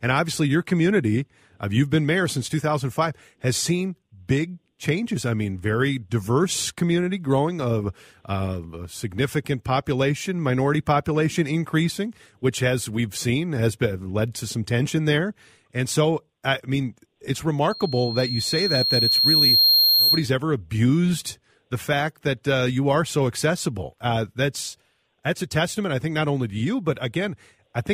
and obviously, your community, of you've been mayor since 2005, has seen big changes. I mean, very diverse community growing of a significant population, minority population increasing, which as we've seen has been, led to some tension there. And so I mean, it's remarkable that you say that, that it's really nobody's ever abused the fact that uh, you are so accessible. Uh, that's, that's a testament, I think, not only to you, but again, I think